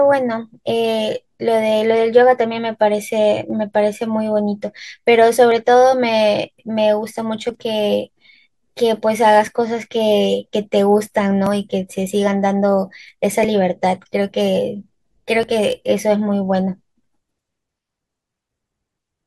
bueno. Eh, lo de, lo del yoga también me parece, me parece muy bonito, pero sobre todo me, me gusta mucho que, que pues hagas cosas que, que te gustan, ¿no? Y que se sigan dando esa libertad. Creo que, creo que eso es muy bueno.